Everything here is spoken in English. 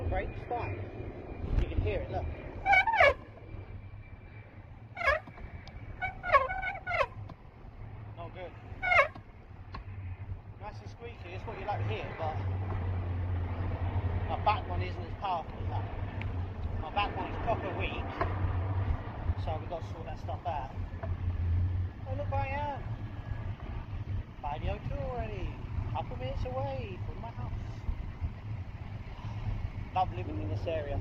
brake's fine. You can hear it. Look. half meter. My back one's proper weak, so we've got to sort that stuff out. Oh look, I am. By the O2 already. a Couple minutes away from my house. Love living in this area.